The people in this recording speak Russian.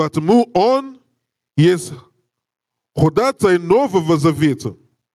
потому он есть ходатай Нового Завета,